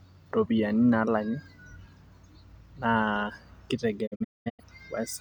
ropiyani nalaki na kitegemea wesaa